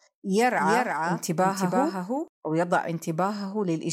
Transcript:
يرعى انتباهه أو يضع انتباهه